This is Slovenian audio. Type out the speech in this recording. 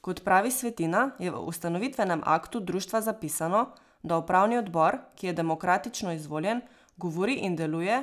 Kot pravi Svetina, je v ustanovitvenem aktu društva zapisano, da upravni odbor, ki je demokratično izvoljen, govori in deluje